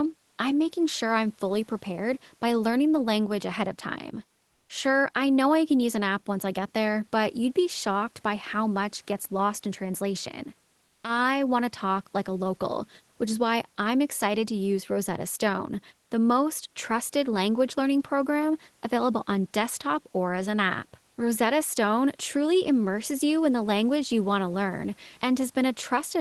I'm making sure I'm fully prepared by learning the language ahead of time. Sure, I know I can use an app once I get there, but you'd be shocked by how much gets lost in translation. I want to talk like a local, which is why I'm excited to use Rosetta Stone, the most trusted language learning program available on desktop or as an app. Rosetta Stone truly immerses you in the language you want to learn and has been a trusted